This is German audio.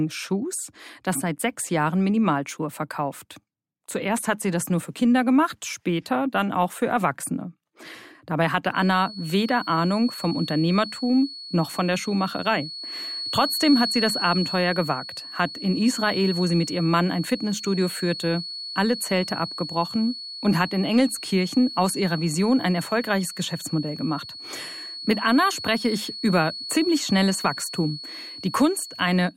Shoes, das seit sechs Jahren Minimalschuhe verkauft. Zuerst hat sie das nur für Kinder gemacht, später dann auch für Erwachsene. Dabei hatte Anna weder Ahnung vom Unternehmertum noch von der Schuhmacherei. Trotzdem hat sie das Abenteuer gewagt, hat in Israel, wo sie mit ihrem Mann ein Fitnessstudio führte, alle Zelte abgebrochen und hat in Engelskirchen aus ihrer Vision ein erfolgreiches Geschäftsmodell gemacht. Mit Anna spreche ich über ziemlich schnelles Wachstum, die Kunst, eine